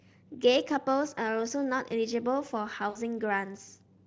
gay couples are also not eligible for housing grants